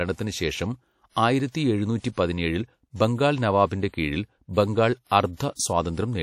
ഭരണത്തിനുശേഷം, ആയിരത്തി എഴുനൂറ്റി പതിനേഴിൽ ബംഗാൾ നവാബിന്റെ കീഴിൽ ബംഗാൾ അർദ്ധ സ്വാതന്ത്ര്യം